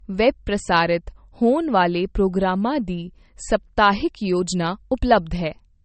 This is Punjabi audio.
ਵੈੱਬ ਪ੍ਰਸਾਰਿਤ ਹੋਣ ਵਾਲੇ ਪ੍ਰੋਗਰਾਮ ਾਂ ਦੀ ਸਪਤਾਹਿਕ ਯੋਜਨਾ ਉਪਲੱਬਧ ਹੈ।